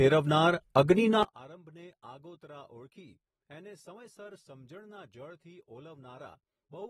ફેરવનાર, અગ્નિના આરંભને આગોતરા ઓળખી, એને સમયસર સમજણના જળથી ઓલવનારા બહુ